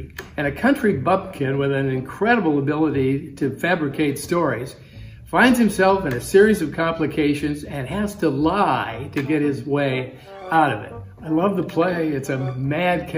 and a country bumpkin with an incredible ability to fabricate stories finds himself in a series of complications and has to lie to get his way out of it. I love the play. It's a madcap